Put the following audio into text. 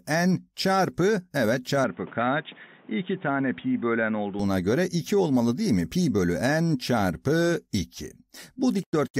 n çarpı, evet çarpı kaç? 2 tane pi bölen olduğuna göre 2 olmalı değil mi? Pi bölü n çarpı 2. Bu dikdörtgenlerin